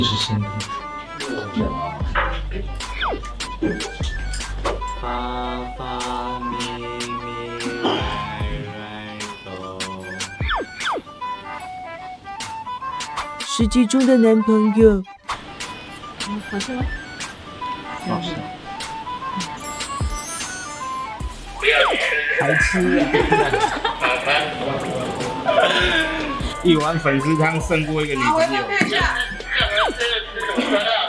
是心痛。爸爸咪咪来来哆。食记中的男朋友。嗯，好像。老师。台词。一碗粉丝汤胜过一个女朋友。